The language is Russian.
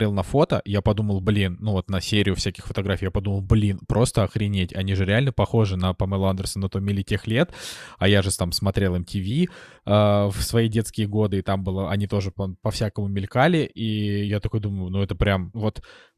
на фото, я подумал, блин, ну вот на серию всяких фотографий, я подумал, блин, просто охренеть, они же реально похожи на Памела Андерсон на том или тех лет, а я же там смотрел MTV э, в свои детские годы, и там было, они тоже по-всякому по мелькали, и я такой думаю, ну это прям, вот